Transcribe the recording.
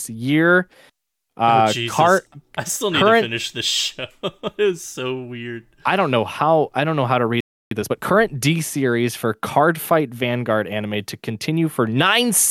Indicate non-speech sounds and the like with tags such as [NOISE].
year. Oh, uh, oh, car- I still need current- to finish the show. [LAUGHS] it's so weird. I don't know how I don't know how to read this, but current D series for Card Fight Vanguard anime to continue for nine